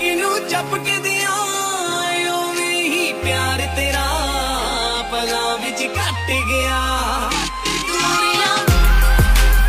ਕਿਨੂੰ ਚੱਪ ਚ ਕੱਟ ਗਿਆ